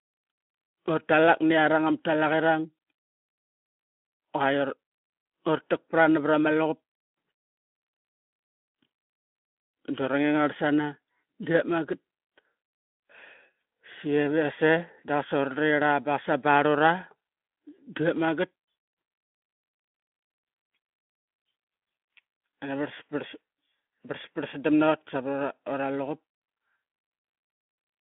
ura talak ni arang ama talaqirang i quai uratak prana, vrama luqup dura ngingarlsana. Dep mangat da saiviasi daqasa urarirla baqasa ma barl ut dep mangat da varlsprlasdam naut savat ura luqup.